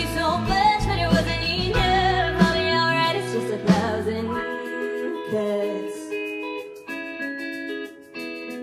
you so much but it wasn't enough Probably alright, it's just a thousand cuts